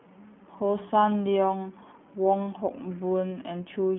Hossan Leong Wong Hock Boon and Choo